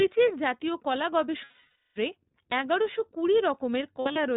ত্রিচির জাতীয় কলা গবেষণা এগারোশো কুড়ি রকমের কলা